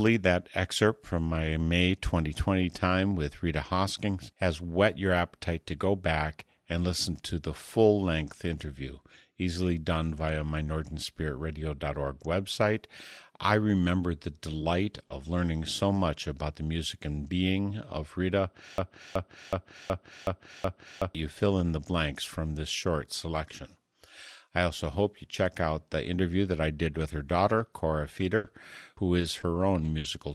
that excerpt from my May 2020 time with Rita Hosking has whet your appetite to go back and listen to the full length interview easily done via my northernspiritradio.org website. I remember the delight of learning so much about the music and being of Rita, you fill in the blanks from this short selection. I also hope you check out the interview that I did with her daughter, Cora Feeder, who is her own musical